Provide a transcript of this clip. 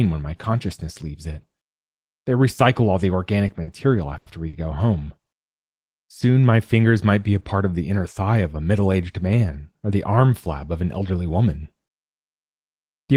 when my consciousness leaves it. They recycle all the organic material after we go home. Soon my fingers might be a part of the inner thigh of a middle aged man or the arm flab of an elderly woman. The